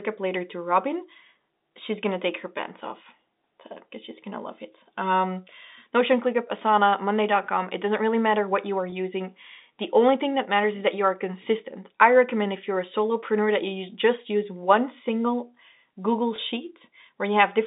ClickUp later to Robin, she's gonna take her pants off because she's gonna love it. Um, Notion, ClickUp, Asana, Monday.com. It doesn't really matter what you are using. The only thing that matters is that you are consistent. I recommend if you're a solopreneur that you just use one single Google Sheet where you have